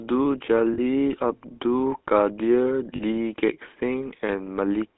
Abdul Jalil Abdul Kadir Lee Gek Seng and Maliki